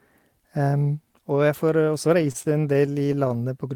Og jeg får også reise en del i landet på